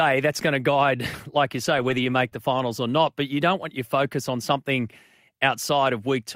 day, that's going to guide, like you say, whether you make the finals or not. But you don't want your focus on something outside of week to